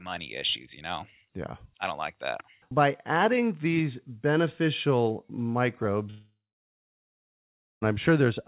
money issues, you know. Yeah. I don't like that by adding these beneficial microbes, I'm sure there's